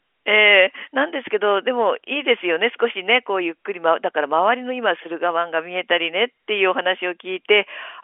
えーなんですけど、でもいいですよね。少しね、こうゆっくり、ま、だから周りの今、駿河湾が見えたりねっていうお話を聞いて、